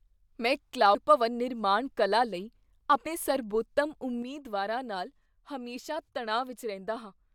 ਮੈਂ ਕਲਾਉਡ ਭਵਨ ਨਿਰਮਾਣ ਕਲਾ ਲਈ ਆਪਣੇ ਸਰਬੋਤਮ ਉਮੀਦਵਾਰਾਂ ਨਾਲ ਹਮੇਸ਼ਾ ਤਣਾਅ ਵਿੱਚ ਰਹਿੰਦਾ ਹਾਂ।